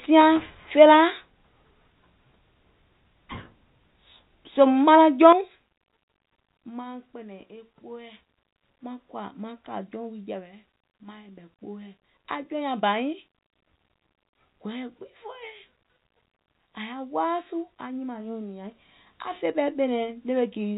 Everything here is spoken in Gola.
fèlaa mɔnɔŋ jɔʋŋ maŋ kpɛ̀nɛ̀ŋ e kpooɛ̀, maŋ kà jɔùŋ wii jɛ̀wɛ̀ maŋ yɛ̀mɛ̀ kpooɛ̀, jɔùŋ nyaŋ bà nyiŋ, gɔ̀ɔ̀yɛ gbiŋ fè nyiìŋ, àŋ yaà waasu aŋ nyimààŋ nyuùŋ nìaŋ nyiŋ, aŋ fè ɓɛɛ ɓɛ̀nɛ̀ŋ e ɗèwè kìì